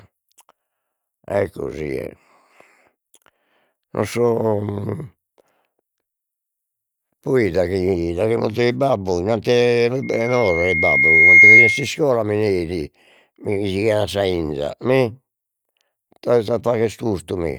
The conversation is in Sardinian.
e così è, no so poi daghi daghi morzeit babbu, innanti e babbu comente mi 'ideit in s'iscola, mi neit mi gighiat a sa 'inza mi tue as faghes custu mi